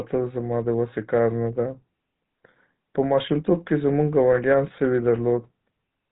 ساتل زما د وسی کار نه ده په ماشومتوب کې زموږ ګاونډیان سوي درلود